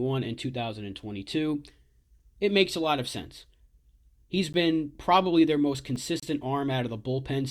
and 2022. It makes a lot of sense. He's been probably their most consistent arm out of the bullpen